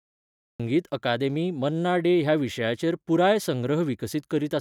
मन्ना संगीत अकादेमी मन्ना डे ह्या विशयाचेर पुराय संग्रह विकसीत करीत